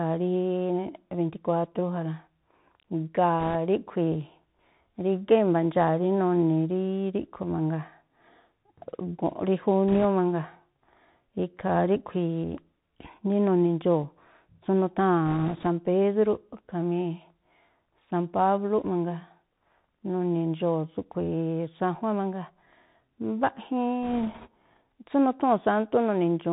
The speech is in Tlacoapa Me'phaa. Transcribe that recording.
rí bentikuátrú ja rá. Ngáa̱ ríꞌkhui̱ rígá i̱mba̱ ndxaa̱ rí nuni̱ rí ríꞌkhui̱ mangaa, gu̱nꞌ rí júniú mangaa, ikhaa ríꞌkhui̱ rí nuni̱ ndxoo̱ tsú nutháa̱n san pédrúꞌ khamí san páblúꞌ mangaa, nuni̱ ndxoo̱ tsúꞌkhui̱, san juán mangaa, mbaꞌjiin tsú nuthúu̱n sántú nuni̱ ndxu̱un